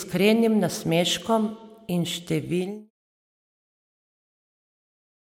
iskrenim nasmeškom in številnimi drobnimi zgodbicami.